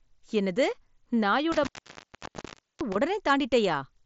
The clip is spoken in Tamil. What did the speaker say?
என்னது, நாயோட உடனே தாண்டிட்டயா?